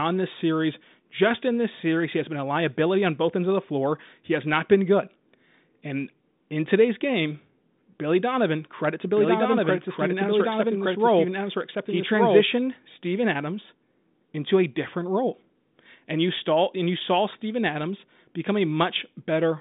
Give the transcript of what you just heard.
this series, just in this series, he has been a liability on both ends of the floor. He has not been good. And in today's game, Billy Donovan, credit to Billy Donovan, credit to Steven Adams for accepting this role. He transitioned Steven Adams into a different role and you saw and you saw Steven Adams become a much better